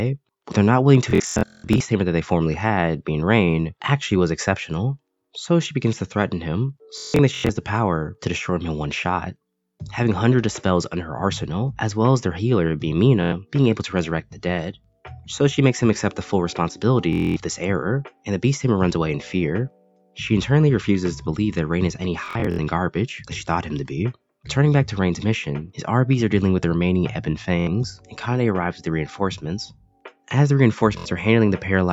but they're not willing to accept that the beast tamer that they formerly had, being Rein, actually was exceptional. So she begins to threaten him, saying that she has the power to destroy him in one shot. Having hundreds of spells under her arsenal, as well as their healer, being Mina, being able to resurrect the dead. So she makes him accept the full responsibility of this error, and the beast tamer runs away in fear, she internally refuses to believe that Rein is any higher than garbage that she thought him to be. Turning back to Rein's mission, his RBs are dealing with the remaining Ebon Fangs, and Kanade arrives with the reinforcements. As the reinforcements are handling the paralyzed